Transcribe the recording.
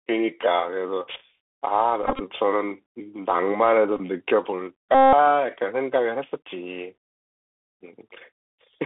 그니까, 그래서, 아, 나도 저런 낭만을 좀 느껴볼까? 약간 생각을 했었지. 음.